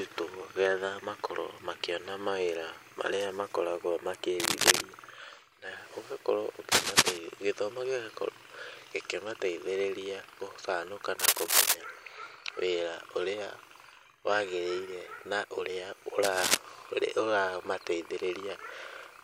arutwo getha makorwo makĩona mawĩra marĩa makoragwo makĩrirĩria na ũgakorwo ũkĩmateithia gĩthomo gĩgakorwo gĩkĩmateithĩrĩria gũcanũka na kũmenya wĩra ũrĩa wagĩrĩire na ũrĩa ũramateithĩrĩria